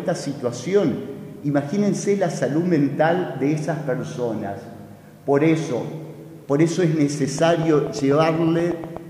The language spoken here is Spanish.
esta situación. Imagínense la salud mental de esas personas. Por eso, por eso es necesario llevarle